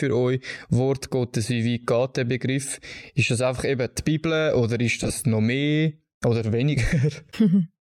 für euch Wort Gottes? Wie, wie geht der Begriff? Ist das einfach eben die Bibel oder ist das noch mehr oder weniger?